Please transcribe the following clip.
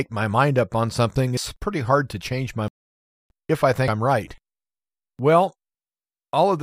my mind up on something, it's pretty hard to change my if I think I'm right. Well, all of